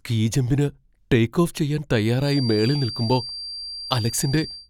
ski ജംമ്പിന് take off ചെയ്യാൻ തയ്യാറായി മേളിൽ നിൽക്കുമ്പോ അലക്സിന്റെ